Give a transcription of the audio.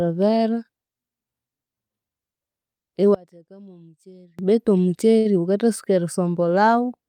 bera, iwathekamo omukyeri, betu omukyeri wukathatsuka erisombolhawu